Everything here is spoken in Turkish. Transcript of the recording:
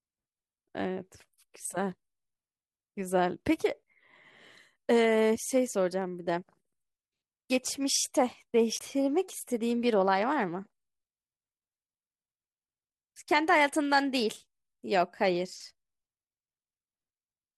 evet güzel güzel. Peki e, şey soracağım bir de. Geçmişte değiştirmek istediğin bir olay var mı? Kendi hayatından değil. Yok, hayır.